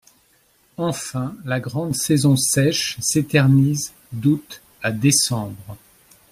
Enfin, la grande saison sèche s'éternise d'août à décembre.